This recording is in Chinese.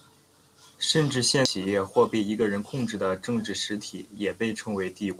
甚至现企业或被一个人控制的政治实体也被称为帝